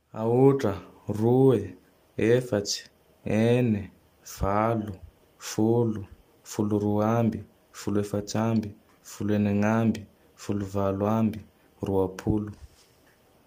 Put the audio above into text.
Aotra, roe, efatse, ene, valo, folo, folo roa ambe, folo efatse ambe, folo enegn'ambe, folo valo ambe, roapolo.